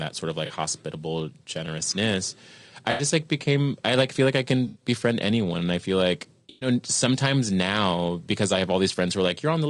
that sort of like hospitable generousness. I just like became I like feel like I can befriend anyone, and I feel like know sometimes now because I have all these friends who are like you're on the